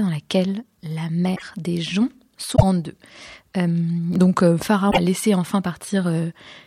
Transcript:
dans laquelle la mère des gens s'ouvre en deux. donc Pharaon laissé enfin partir